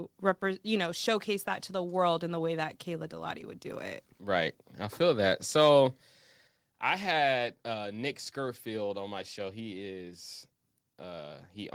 repre- you know, showcase that to the world in the way that Kayla Delati would do it. Right, I feel that. So, I had uh, Nick Skirfield on my show. He is uh, he